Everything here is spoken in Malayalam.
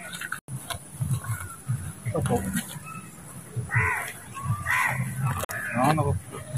കാണുന്നത്